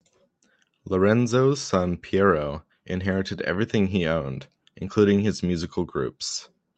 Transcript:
Lorenzo's son Piero inherited everything he owned, including his musical groups.